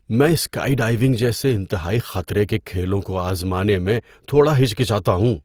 میں skydiving جیسے انتہائی خطرے کے کھیلوں کو آزمانے میں تھوڑا ہچکچاتا ہوں۔